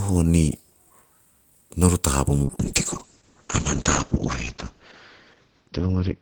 ni noru topumurong tikoh, aii manni tapuihetong, tiwogori